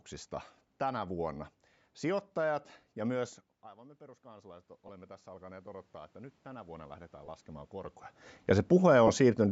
tänä vuonna. Sijoittajat ja myös aivan me peruskansalaiset olemme tässä alkaneet odottaa, että nyt tänä vuonna lähdetään laskemaan korkoja. Ja se puhe on siirtynyt